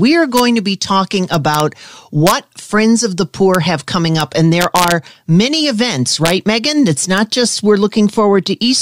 we are going to be talking about what Friends of the Poor have coming up. And there are many events, right, Meghan? It's not just we're looking forward to